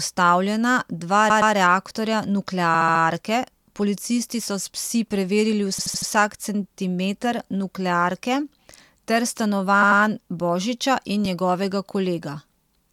ustavljena dva reaktorja nuklearke, policisti so s psi preverili vsak centimeter nuklearke ter stanovanj Božića in njegovega kolega.